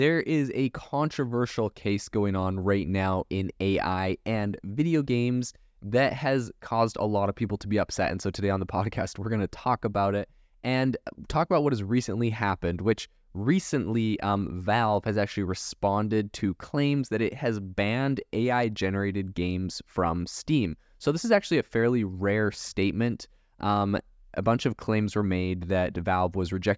There is a controversial case going on right now in AI and video games that has caused a lot of people to be upset. And so today on the podcast, we're going to talk about it and talk about what has recently happened, which recently um, Valve has actually responded to claims that it has banned AI generated games from Steam. So this is actually a fairly rare statement. Um, a bunch of claims were made that Valve was